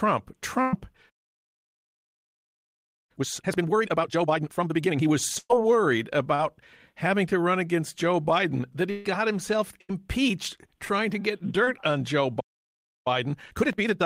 Trump. Trump was has been worried about Joe Biden from the beginning. He was so worried about having to run against Joe Biden that he got himself impeached trying to get dirt on Joe Biden. Could it be that Donald Trump